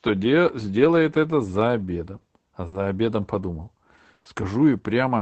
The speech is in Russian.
что де- сделает это за обедом. А за обедом подумал. «Скажу ей прямо